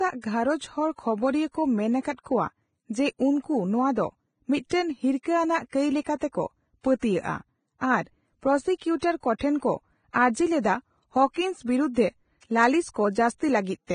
ᱟᱜ ᱜᱷᱟᱨᱚᱸᱡᱽ ᱦᱚᱲ ᱠᱷᱚᱵᱚᱨᱤᱭᱟᱹ ᱠᱚ ᱢᱮᱱ ᱟᱠᱟᱫ ᱠᱚᱣᱟ ᱡᱮ ᱩᱱᱠᱩ ᱱᱚᱣᱟ ᱫᱚ ᱢᱤᱫᱴᱟᱝ ᱦᱤᱨᱠᱟᱹ ᱟᱱᱟᱜ ᱠᱟᱹᱭ ᱞᱮᱠᱟᱛᱮᱠᱚ ᱯᱟᱹᱛᱭᱟᱹᱣᱟᱜᱼᱟ ᱟᱨ ᱯᱚᱨᱚᱥᱤᱠᱤᱣᱴᱚᱨ ᱠᱚᱴᱷᱮᱱ ᱠᱚ ᱟᱹᱨᱡᱤ ᱞᱮᱫᱟ ᱦᱚᱠᱤᱱᱥ ᱵᱤᱨᱩᱫᱷᱨᱮ ᱞᱟᱹᱞᱤᱥ ᱠᱚ ᱡᱟᱹᱥᱛᱤ ᱞᱟᱹᱜᱤᱫ ᱛᱮ